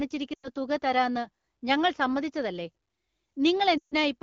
കാണിച്ചിരിക്കുന്ന തുക തരാന്ന് ഞങ്ങൾ സമ്മതിച്ചതല്ലെ . നിങ്ങൾ എന്തിനാ ഇപ്പോ